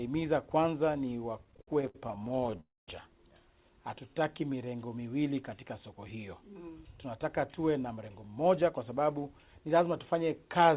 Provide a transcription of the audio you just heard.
nimewahimiza kwanza ni wakuwe pamoja hatutaki mirengo miwili katika soko hiyo mm. Tunataka tuwe na mrengo mmoja, kwa sababu ni lazima tufanye kazi